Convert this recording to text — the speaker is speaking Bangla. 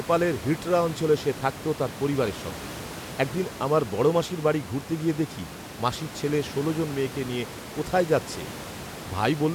নেপালের হিটড়া অঞ্চলে সে থাকত তার পরিবারের সঙ্গে। ‘এক দিন আমার বড়মাসির বাড়ি ঘুরতে গিয়ে দেখি, মাসির ছেলে ষোল জন মেয়েকে নিয়ে কোথায় যাচ্ছে, ভাই বলল